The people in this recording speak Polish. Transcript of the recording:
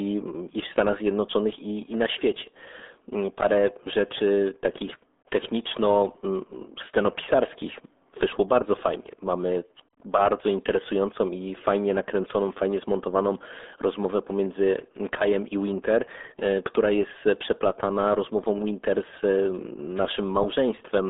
i w Stanach Zjednoczonych, i, i na świecie. Mm, parę rzeczy takich techniczno-scenopisarskich mm, wyszło bardzo fajnie. Mamy bardzo interesującą i fajnie nakręconą, fajnie zmontowaną rozmowę pomiędzy Kajem i Winter, e, która jest przeplatana rozmową Winter z e, naszym małżeństwem